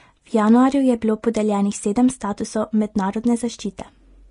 V januarju je bilo podeljenih sedem statusov mednarodne zaščite.